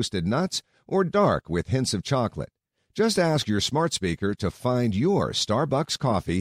toasted nuts or dark with hints of chocolate? Just ask your smart speaker to find your Starbucks coffee